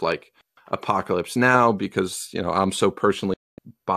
like Apocalypse Now because you know I'm so personally